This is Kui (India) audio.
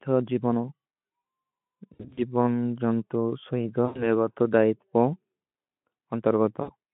ଜିବନୋ ଜିବନ ଜନ୍ତୋ ସୋହିଗା ନିର୍ଵତୋ ଦାଈତ ପୋ ଅଂତରଵତା।